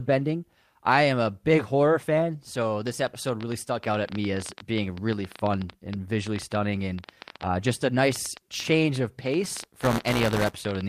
bloodbending. I am a big horror fan, so this episode really stuck out at me as being really fun and visually stunning and uh, just a nice change of pace from any other episode in the